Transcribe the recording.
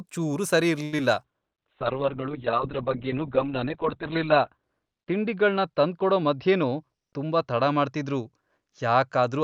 ಚೂರೂ ಸರಿಯಿರ್ಲಿಲ್ಲ. ಸರ್ವರ್ಗಳು ಯಾವ್ದ್ರ ಬಗ್ಗೆನೂ ಗಮ್ನನೇ ಕೊಡ್ತಿರ್ಲಿಲ್ಲ, ತಿಂಡಿಗಳ್ನ ತಂದ್ಕೊಡೋ ಮಧ್ಯೆನೂ ತುಂಬಾ ತಡ ಮಾಡ್ತಿದ್ರು. ಯಾಕಾದ್ರೂ